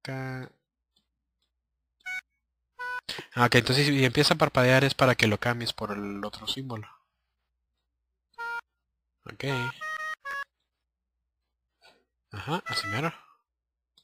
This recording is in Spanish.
acá. Ah, ok, entonces si empieza a parpadear es para que lo cambies por el otro símbolo. Ok. Ajá, así mero.